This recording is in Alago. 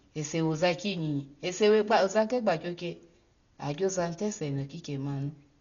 ase woza kiyinyinyi ese woza kegba kyokya agyoza nitese ano kikyeni lo